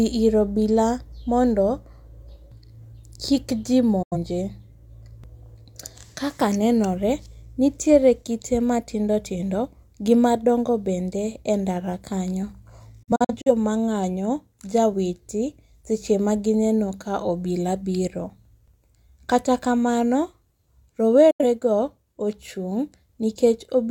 ir obila mondo kik jii muonje. Kaka nenore nitiere kite matindo tindo gi madongo bende e ndara kanyo majo mang'anyo jawiti seche magineno ka obila biro. Kata kamano rowerego ochung' nikech